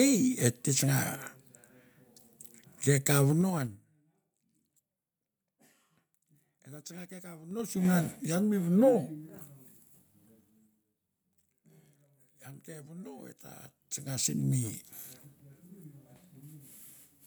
ete tsana ke ka vono ian e ta tsana ke ka vono sim vanan ian mi vono ian ke vono e ta tsana sein mi